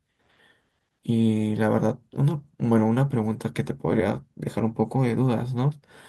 Y la verdad, una, bueno, una pregunta que te podría dejar un poco de dudas, ¿no?